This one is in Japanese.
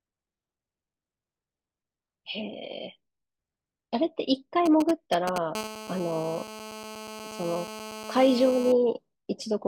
へえ。あれって一回潜ったら、あの、その、海上に一度こ